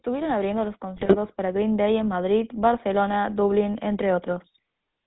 Estuvieron abriendo los conciertos para Green Day en Madrid, Barcelona, Dublin, entre otros..